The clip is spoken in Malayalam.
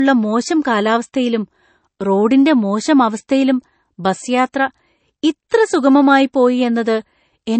മോശം കാലാവസ്ഥയിലും റോഡിന്‍റെ മോശം അവസ്ഥയിലും ബസ് യാത്ര ഇത്ര സുഗമമായി പോയി എന്നത്